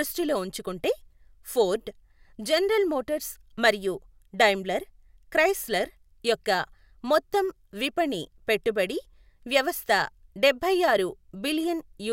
దృష్టిలో ఉంచుకుంటే, Ford, General Motors మరియు డైమ్లర్ క్రైస్లర్ యొక్క మొత్తం విపణి పెట్టుబడి వ్యవస్థ డబ్బై ఆరు బిలియన్